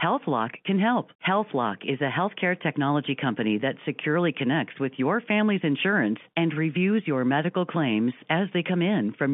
HealthLock can help. HealthLock is a healthcare technology company that securely connects with your family's insurance and reviews your medical claims as they come in from